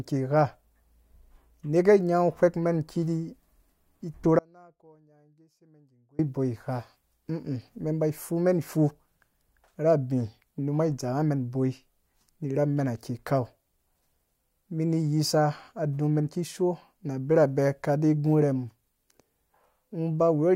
iki gha. neke nyango hwemen iki kpo na goi bɔi gha ii men bai pfumen pfu ra bi unumai dzaa men bɔi ri rhama iki kau mum ni yi sa a dumen ikishoo bɛ gu rhem ngo ba wɔri